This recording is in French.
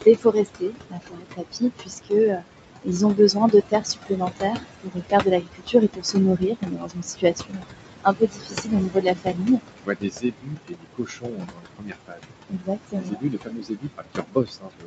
déforester la forêt de tapis puisque euh, ils ont besoin de terres supplémentaires pour euh, faire de l'agriculture et pour se nourrir. On est dans une situation un peu difficile au niveau de la famille. Je vois des zébus et des cochons dans les premières pages. Exactement. Les ébus, les fameux zébus avec leur bosse hein, sur le garrot.